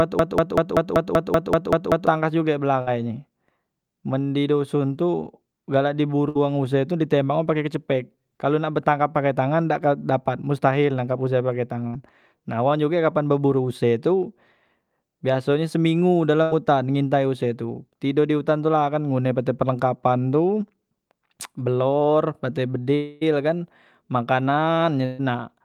tangkas juge belahai nye men di doson tu galak di buru wong use tu di tembak wong pake kecepet kalo nak betangkap pake tangan dak kan dapat mustahil nangkap use pake tangan, nah wong juge kapan beburu use tu biasonyo seminggu dalam utan ngintai use tu, tidok di utan tu la kan ngune perlengkapan tu belor pate bedil ye kan makanan itu na